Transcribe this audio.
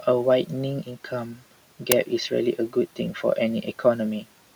a widening income gap is rarely a good thing for any economy